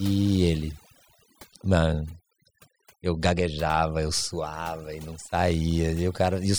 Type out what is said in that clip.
e ele. Mano, eu gaguejava, eu suava e não saía. E, o cara, e os